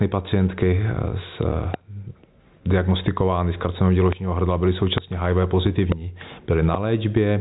pacientky s diagnostikovány s karcinom děložního hrdla, byli současně HIV pozitivní. Byli na léčbě,